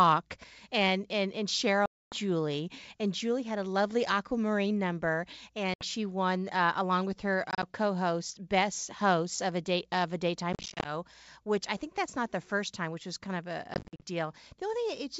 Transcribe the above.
talk and and and Sheryl Julie. And Julie had a lovely aquamarine number, and she won uh, along with her uh, co-host best host of a day of a daytime show, which I think that's not the first time, which was kind of a, a big deal. The only thing,